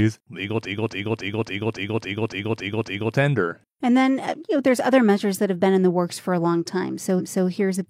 use legal tender. And then, uh, you know, there's other measures that have been in the works for a long time. So here's a